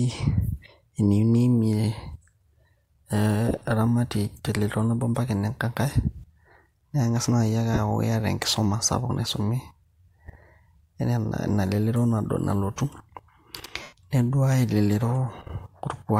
eniyieu niimie eh, eramatie telelero nabo mpaka enenkae naa ing'as naaji ake aaku iyata enkisuma sapuk naisumi inalelero naaduo nalotu neduaya elelero orkuak